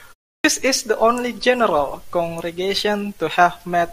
This is the only General Congregation to have met